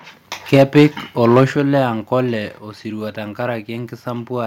Kepik olosho le Ankole osirua tenkaraki enkisampuare